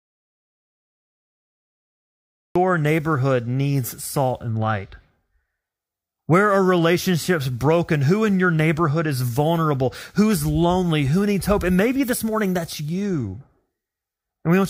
your neighborhood needs salt and light? Where are relationships broken? Who in your neighborhood is vulnerable? Who is lonely? Who needs hope? And maybe this morning that's you. And we want